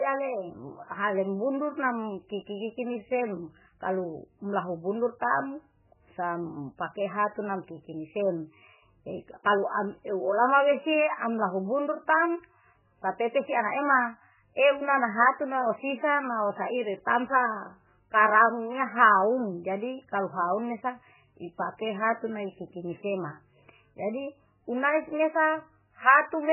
le hale bundur nam nakikini sem kalu umlahu bundur taem sam pake hatu nakikini sem. Jadi kalu am euw ulama wesi e am lahu bundur tam sapepe si ana ema euw nanahatur nasisa nausaire tamsa karam mehaum jadi kalo haum mesa ipake hatur nai kikini sema jadi unai mesa hatu